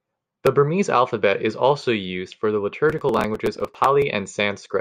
The Burmese alphabet is also used for the liturgical languages of Pali and Sanskrit.